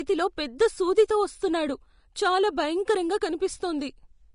చేతిలో పెద్ద సూదితో వస్తున్నాడు. చాలా భయంకరంగా కనిపిస్తోంది.